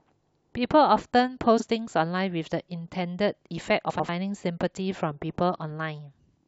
people often post things online with the intended effect of finding sympathy from people online